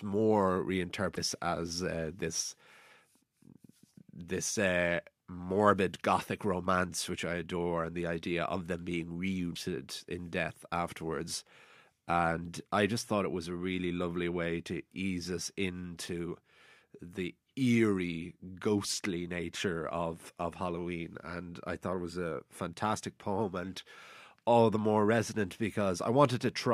Moore reinterpreted this as uh, this this uh, morbid gothic romance which I adore and the idea of them being reunited in death afterwards and I just thought it was a really lovely way to ease us into the eerie, ghostly nature of, of Halloween. And I thought it was a fantastic poem and all the more resonant because I wanted to try